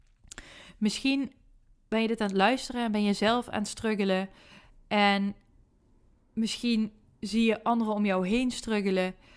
Misschien ben je dit aan het luisteren en ben je zelf aan het struggelen. En misschien zie je anderen om jou heen struggelen.